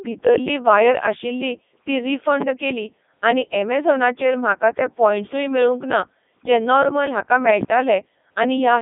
भितरली wire आशिल्ली ती refund केली आनी एमझोनाचेर म्हाका ते पोंयटसूय मेळूंक ना जे नॉर्मल हाका मेळटाले आनी ह्या